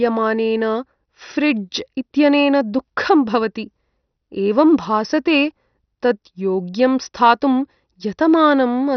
शब्दायमानेन fridge इत्यनेन दुःखं भवति, एवं भासते तत् योग्यं स्थातुं यतमानम्